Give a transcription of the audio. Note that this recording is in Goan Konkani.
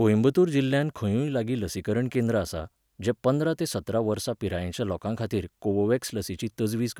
कोइंबतूर जिल्ल्यांत खंयूय लागीं लसीकरण केंद्र आसा, जें पंदरा ते सतरा वर्सां पिरायेच्या लोकांखातीर कोवोव्हॅक्स लसीची तजवीज